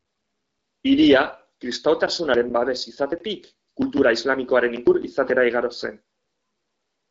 Hiria, Kristautasunaren babes izatetik, kultura islamikoaren ikur izatera igaro zen.